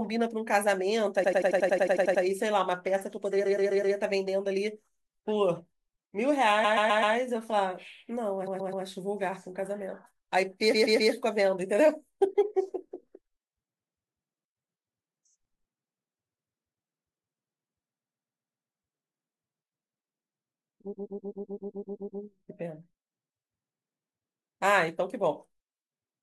combina para um casamento? Aí, sei lá, uma peça que eu poderia estar vendendo ali por mil reais, eu falo não, acho vulgar para um casamento. Aí perco a venda, entendeu? Hum, Que pena. Ah, então que bom.